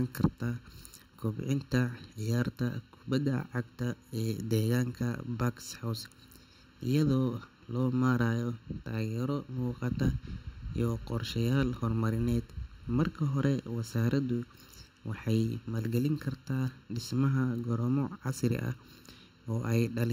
kartaa kobcinta ciyaarta kubadda cagta ee deegaanka Berks House iyadoo loo marayo taageero muuqata iyo qorsheyaal horumarineed. Marka hore, wasaaraddu waxay maalgelin kartaa dhismaha garoomo casri ah oo ay